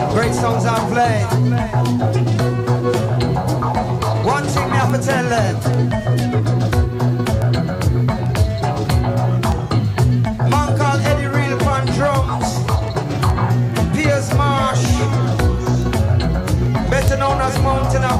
Great songs I play.